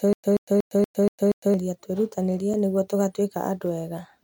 twĩrutanĩrie nĩguo tugatuĩka andũ ega.